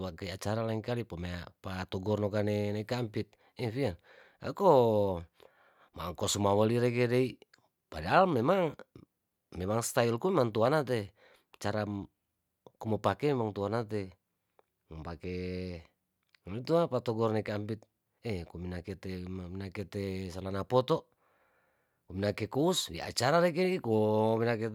tuangke acara lengkali pomea patogoro ne nekampit ee via angko sumaweli regedei padahal memang memang stailku memang tuana te caraku mopake memang tuana tei mompake matua patogor ne kampit ee kominakete kominakete salana poto' minake kous wi acara rekei ko winakete